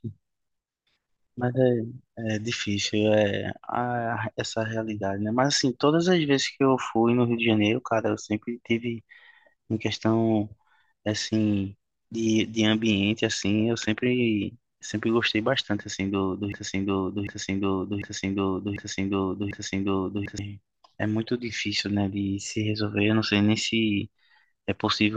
mas é, é difícil, é a- essa realidade, né? Mas assim, todas as vezes que eu fui no Rio de Janeiro, cara, eu sempre tive em questão assim, de, de ambiente, assim, eu sempre, sempre gostei bastante, assim, do, do Rio é, é muito difícil, né, de se resolver. Eu não sei nem se é possível